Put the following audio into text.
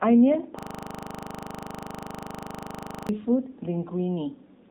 Onion Seafood Linguine